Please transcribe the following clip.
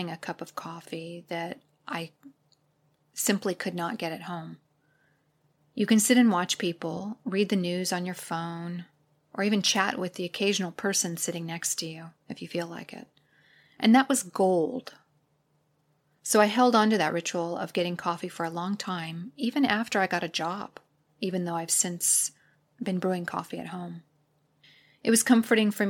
a cup of coffee that I simply could not get at home. You can sit and watch people, read the news on your phone, or even chat with the occasional person sitting next to you if you feel like it. And that was gold so I held on to that ritual of getting coffee for a long time, even after I got a job, even though I've since been brewing coffee at home. It was comforting for